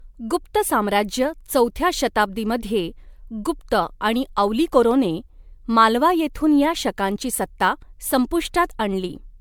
गुप्त साम्राज्य चौथ्या शताब्दीमध्ये गुप्त आणि औलिकरोने मालवा येथुन या शकांची सत्ता संपुष्टात आणली.